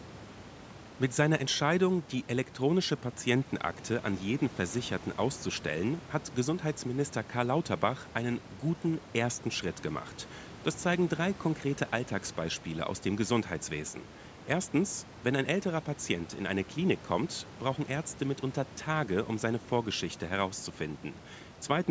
Mit seiner Entscheidung, die elektronische Patientenakte an jeden Versicherten auszustellen, hat Gesundheitsminister Karl Lauterbach einen guten ersten Schritt gemacht. Das zeigen drei konkrete Alltagsbeispiele aus dem Gesundheitswesen. Erstens, wenn ein älterer Patient in eine Klinik kommt, brauchen Ärzte mitunter Tage, um seine Vorgeschichte herauszufinden. Zweitens,